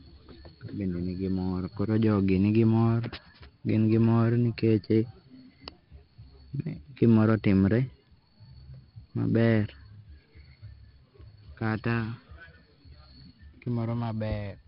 bende nigi mor. Koro jogi nigi mor gin gi mor nikeche gimoro otimore maber kata gimoro maber